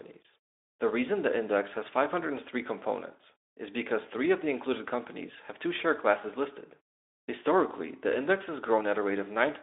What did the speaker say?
companies. The reason the index has 503 components is because 3 of the included companies have two share classes listed, Historically, the index has grown at a rate of 9 to